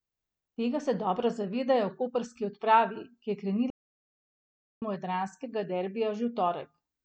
Tega se dobro zavedajo v koprski odpravi, ki je krenila tekmo jadranskega derbija že v torek.